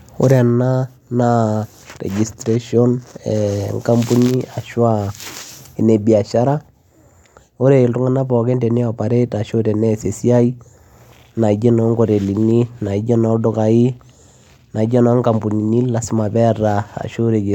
Ore ena naa registration enkampuni ashu aa ene biashara ore iltung'anak pookin tenioperate ashu tenees esiai naa ijio enonkotelini naa ijio enoldukai naa ijo enoonkampunini naa lasima pee eeta ashu